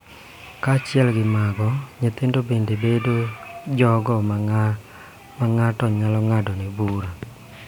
Kaachiel gi mago, nyithindo bende bedo jogo ma ng�ato nyalo ng�adone bura .